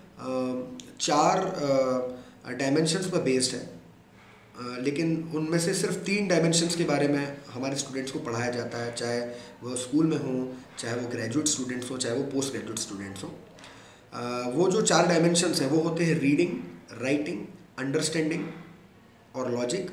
चार डायमेंशंस पर बेस्ड है लेकिन उनमें से सिर्फ तीन डायमेंशंस के बारे में हमारे स्टूडेंट्स को पढ़ाया जाता है चाहे वो स्कूल में हो चाहे वो ग्रेजुएट स्टूडेंट्स हो चाहे वो पोस्ट ग्रेजुएट स्टूडेंट्स हो वो जो चार डायमेंशंस हैं वो होते हैं रीडिंग राइटिंग अंडरस्टैंडिंग और लॉजिक